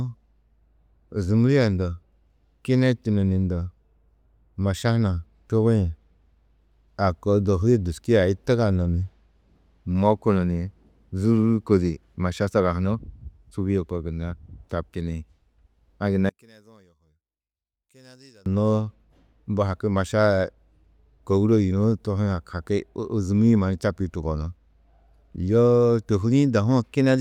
ôzumuri ndo, kinečunu ni ndo maša hunã čubĩ a koo dohu yê dûski yê tuganu ni mokunu ni zûrko di maša sagahunu čubîe kor čabčini. A gunna kinedu-ã yohi. Kinedu yidanoo, mbo haki maša a kôwuro yunu tohĩ haki ôzumuri-ĩ mannu čabči čubonú. Yoo čôhuri-ĩ dahu-ã kinedu